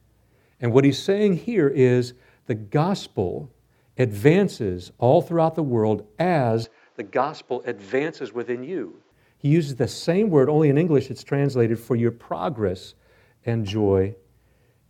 And what he's saying here is the gospel advances all throughout the world as the gospel advances within you. He uses the same word, only in English it's translated for your progress and joy